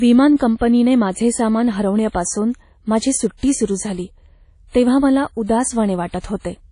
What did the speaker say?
विमान कंपनीने माझे सामान हरवण्यापासून माझी सुट्टी सुरू झाली तेव्हा मला उदासवाणे वाटत होते.